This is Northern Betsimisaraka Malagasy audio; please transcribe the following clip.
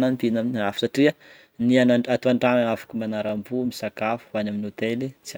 fanampiana amin'ny hafa satria ny any a- ato antragno afaka manaram-po misakafo fa any amin'ny hôtel tsy